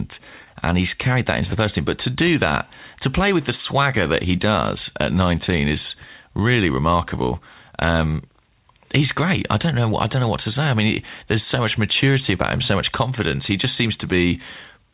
and he's carried that into the first team. But to do that, to play with the swagger that he does at 19 is really remarkable. Um, he's great. I don't know. What, I don't know what to say. I mean, he, there's so much maturity about him, so much confidence. He just seems to be